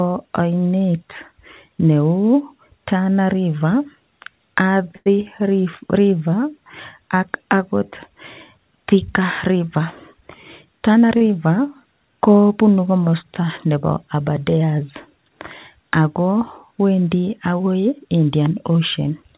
oinet neu Tana river Arthi river ak akot thika river Tana river kopunu komosta nepo abaders akowendi akoi indian ocean